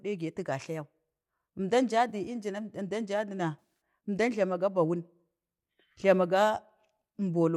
gi atu gajla yau, əmdan ji di engi, mdan ja du na, əmdan jlamga bawun, jlama ga